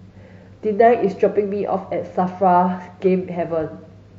Denine is dropping me off at Game Haven